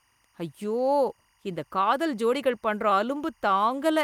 ஐயோ, இந்த காதல் ஜோடிகள் பண்ற அலும்பு தாங்கல.